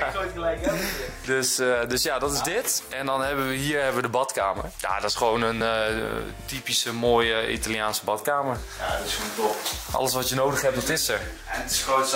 Dus, eh, dus ja, dat is dit. En dan hebben we hier hebben we de badkamer. Ja, dat is gewoon een typische mooie Italiaanse badkamer. Ja, dat is gewoon top. Alles wat je nodig hebt, dat is er. En het is groot